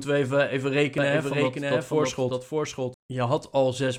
moeten we even, even rekenen hè, van dat, dat voorschot. Je had al zes